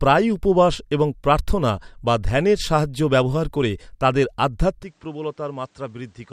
প্রায়ই উপবাস এবং প্রার্থনা বা ধ্যানের সাহায্য ব্যবহার করে তাদের আধ্যাত্মিক প্রবলতার মাত্রা বৃদ্ধি